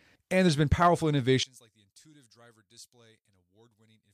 and there's been powerful innovations like the intuitive driver display and award winning